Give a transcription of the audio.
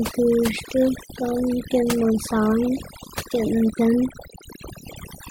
tuxdl gana giꞌn mansan, giꞌn tind.